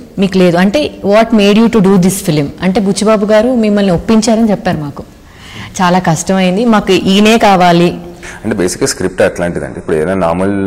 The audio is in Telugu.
మీకు లేదు అంటే what made you to do this film అంటే బుచ్చిబాబు గారు మిమ్మల్ని ఒప్పించారని చెప్పారు మాకు చాలా కష్టమైంది మాకు ఈయనే కావాలి అంటే బేసిక్గా స్క్రిప్ట్ అట్లాంటిదండి ఇప్పుడు ఏదైనా నార్మల్